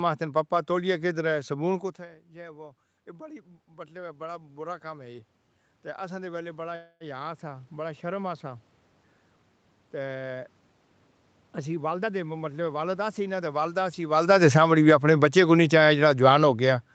یا ہوندا ساں۔ اگر سگریٹ چھیکنا ہویا سی میں دسوئویں وچ جس ویلے، او، پڑھدا ساں، تے سگریٹ چھیکنا تے میں جنگل میں گیاں او وی میں سگریٹ چھکیا لیکن اے گل اے کے چھپ چھپ کے کوئی وی نال سا لیکن فیر میں اپنے دنداں وچ اک بوٹی ہوندی اے، جس دا نام اے کھٹکولا! او! کھٹکولا مار کے تاں جی ماردے ، ماردے یو ہویا کے اندر جیڑی دنداں نیئاں موسرالاں آ سیاں، او وی ختم ہو گئیاں